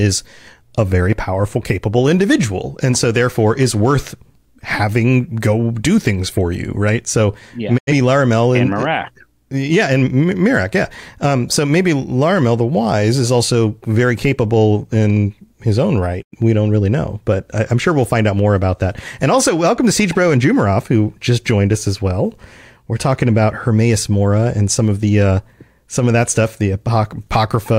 is a very powerful, capable individual, and so therefore is worth having go do things for you, right? So yeah. maybe Leramil and, and Yeah, and Miraak, yeah. Um, so maybe Leramil the Wise is also very capable in his own right. We don't really know, but I, am sure we'll find out more about that. And also, welcome to Siege Bro and Jumarov, who just joined us as well. We're talking about Hermaeus Mora and some of the uh, some of that stuff, the Apoc- Apocrypha